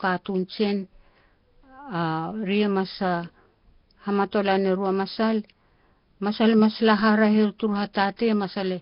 katun jien. Eri e mas hamatolan eru a masal, masal mas la haraeh er turu hatatei, masal e